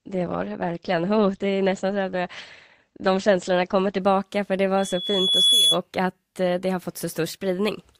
Det var det verkligen. Oh, det är nästan så att de känslorna kommer tillbaka, för det var så fint att se och att eh, det har fått så stor spridning.